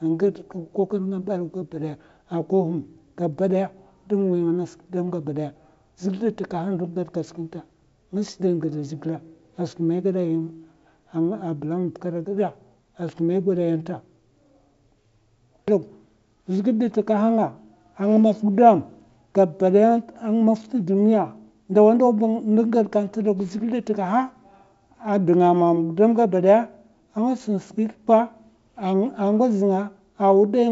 Nga kokwar nga gaba ɓaya a koghum gaba ɓaya. wudam wi nga angasa gudam gaba ɓaya zhigile da takahanga gudam gaba ɓaya, nga shidan gide a zhigile a bulama bukar a gaɓa iri ngasa gaba ɓaya, zhigile da takaha nga kaba day, nga shidan gide a zhigile a skwi aman ye gaɓa, anga maffa gaba ɓaya, anga maffa te duniya, ndawa ndawa ba, nga gaka n'keke n'keke ba, zhigile da da takaha. a denga amama gaba ɓaya, a sun skwi n'te pa, a ngozi nga, a wuɓay